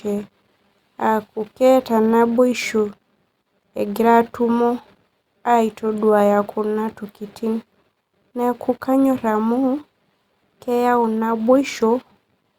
aaku keeta naboisho egira atumo egira aitaduaya kuna tokitin neaku kanyor amu keyau naboisho